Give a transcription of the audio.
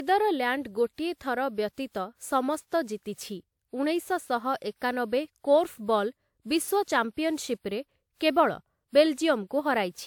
Netherland ଗୋଟିଏ ଥର ବ୍ୟତୀତ ସମସ୍ତ ଜିତିଛି, ଉଣେଇଶଶହ ଏକାନବେ କୋର୍ଫବଲ୍ ବିଶ୍ୱ ଚାମ୍ପିଅନଶିପ୍‌ ରେ କେବଳ ବେଲଜିୟମକୁ ହରାଇଛି